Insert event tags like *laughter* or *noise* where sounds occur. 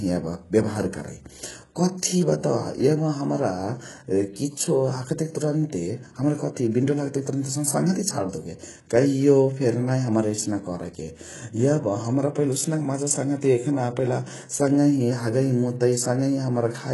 नहिया बेभार करइ । कथी बातवा यब हमरा *noise* किछो हखतेकी तुरन्ते हमरा कथी बिन्डउल हखतेकी तुरन्ते सङ्हतिया छड्देउ के *noise* कहियो फेरी नाही हमरा एसने करके। *noise* यब पहिला हमरा ओसनक माजा सङ्हतिया यखना पहिला सङगही हगइ मुतइ सङगही हमरा खाइ